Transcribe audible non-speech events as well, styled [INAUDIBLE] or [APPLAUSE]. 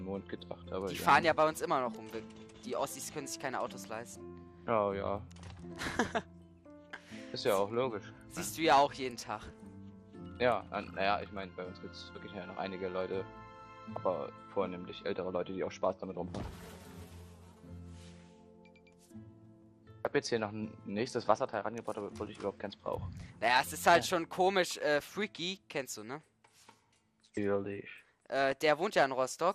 Mond gedacht, aber. Die ja. fahren ja bei uns immer noch rum. Die Ossis können sich keine Autos leisten. Oh ja. [LAUGHS] ist ja auch logisch. Siehst du ja auch jeden Tag. Ja, naja, ich meine, bei uns gibt es wirklich ja noch einige Leute, aber vornehmlich ältere Leute, die auch Spaß damit rumfahren. Ich habe jetzt hier noch ein nächstes Wasserteil rangebaut, obwohl ich überhaupt keins brauche. Naja, es ist halt ja. schon komisch. Äh, Freaky, kennst du, ne? Natürlich. Äh, der wohnt ja in Rostock.